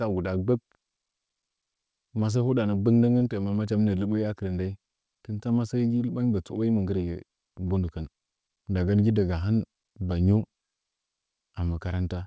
tsaagbɚk masɚ huɗanɚ gbɚk ndɚngɚn tɚɚ ma hɨchi mɨna lɨ ɓɚɚi akɨrɚ ndɚi tɚɚ tɨn tsama sɚ gɨ mbɚtsionyi mɨnggɨrɚ mbu ndɨkɨh ndagɚn gi daga hin ba nyih a makaranta